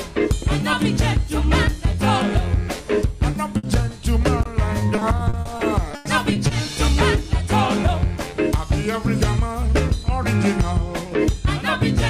I not be gentleman at all. I not be gentleman like that. I not be gentleman at all. I be African man, original.